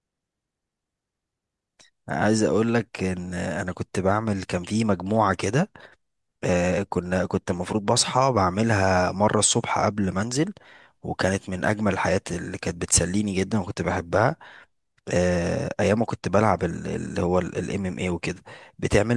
عايز اقول لك ان انا كنت بعمل كان في مجموعة كده آه، كنا كنت المفروض بصحى بعملها مرة الصبح قبل ما انزل وكانت من اجمل الحاجات اللي كانت بتسليني جدا وكنت بحبها آه، ايام ما كنت بلعب ال- اللي هو الام ام اي وكده بتعمل